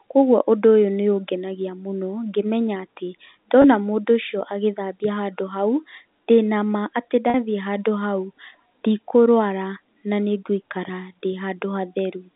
Koguo ũndũ ũyũ nĩ ũngenagia mũno ngĩmenya atĩ ndona mũndũ ũcio agĩthambia handũ hau, ndĩ nama atĩ ndathie handũ hau ndikũrũara na nĩngũikara ndĩ handũ hatheru.